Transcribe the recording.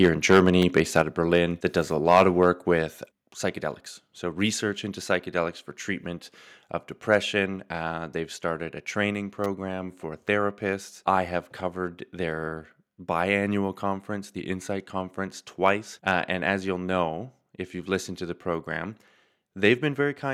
in Germany, based out of Berlin, that does a lot of work with psychedelics. So, research into psychedelics for treatment of depression. Uh, they've started a training program for therapists. I have covered their biannual conference, the Insight Conference, twice. Uh, and as you'll know, if you've listened to the program, they've been very kind